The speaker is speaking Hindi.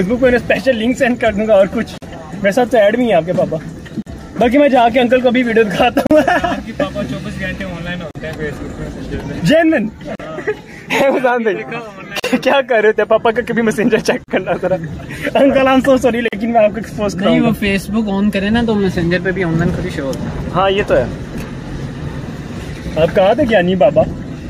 फेसबुक पे स्पेशल लिंक सेंड कर दूंगा और कुछ मेरे साथ तो ऐड भी है आपके पापा बाकी मैं जाके अंकल को भी वीडियो दिखाता हूँ जैन हाँ। मैन क्या कर रहे थे पापा का कभी मैसेंजर चेक करना जरा अंकल आम सो सॉरी लेकिन मैं आपको एक्सपोज कर नहीं वो फेसबुक ऑन करे ना तो मैसेंजर पे भी ऑनलाइन खुशी शो होता है हाँ ये तो है आप कहा थे ज्ञानी बाबा